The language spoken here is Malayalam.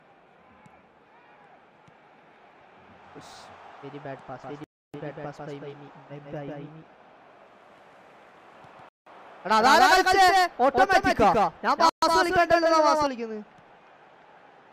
very bad pass very bad pass by me by me എടാ അതാരാ കളിച്ചേ ഓട്ടോമാറ്റിക്കാ ഞാൻ പാസ് കളിക്കണ്ടല്ലോ അതാ പാസ് കളിക്കുന്നത്